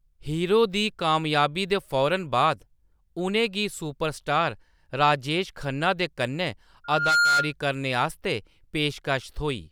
Hero दी कामयाबी दे फौरन बाद, उʼनें गी सुपरस्टार राजेश खन्ना दे कन्नै अदाकारी करने आस्तै पेशकश थ्होई।